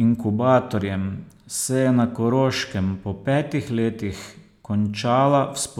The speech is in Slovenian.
inkubatorjem se je na Koroškem po petih letih končala